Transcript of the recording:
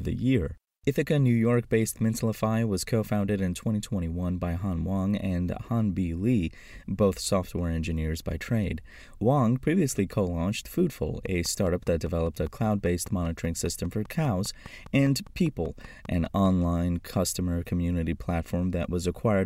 the year. Ithaca, New York based Mintlify was co founded in 2021 by Han Wang and Hahnbee Lee, both software engineers by trade. Wang previously co launched Foodful, a startup that developed a cloud based monitoring system for cows, and People, an online customer community platform that was acquired